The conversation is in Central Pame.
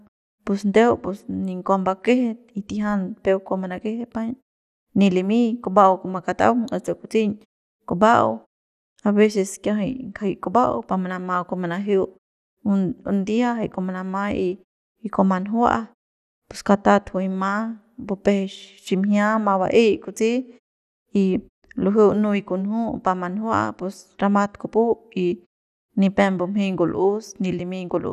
pus ndeu ni kua mbakeje y tijian peuk kua manakeje paiñ ni limy kuba'au kua makataung asta kutseiñ kuba'au a veces kiajay ngajay kuba'au pa manama kua manajeu un un dia jay kua manama y kua manjua pus katat juy ma bupeje ximjia ma ba'ey kutsi y lujueu nuy kunju pa manjua pus ramat kupu y nipem mbumjey ngul'us y nipem limy ngul'us